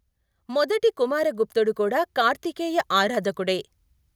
మొదటి కుమారగుప్తుడు కూడా కార్తికేయ ఆరాధకుడే.